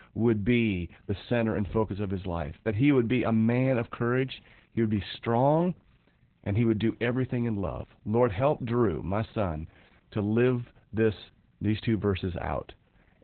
would be the center and focus of his life, that he would be a man of courage, he would be strong, and he would do everything in love. Lord, help Drew, my son, to live this these two verses out.